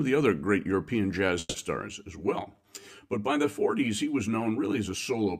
of the other great European jazz stars as well. But by the 40s, he was known really as a solo pianist.